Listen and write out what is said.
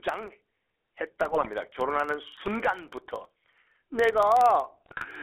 합니다. 결혼하는 순간부터 내가